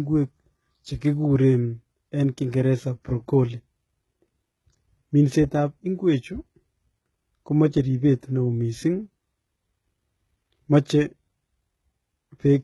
ingwek chekikuren en kingereza Broccoli ,minsetab ingwechu komoche ribet neo missing moche beek